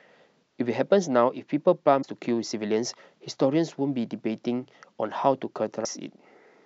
if it happens now if people plant to kill civilians historians won't be debating on how to characterise it